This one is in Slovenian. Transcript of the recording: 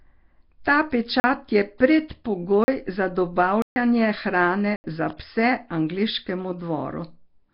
Ta pečat je predpogoj za dobavljanje hrane za pse angleškemu dvoru.